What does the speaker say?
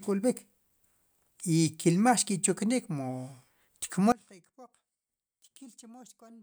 k'ulb'ik i kilmaaj xki' chuknik, mu xtkmool qe' kpoq tkiil